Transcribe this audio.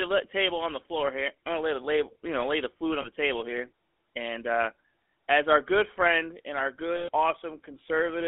the table on the floor here. I'm gonna lay the label, you know, lay the fluid on the table here. And uh, as our good friend and our good, awesome, conservative,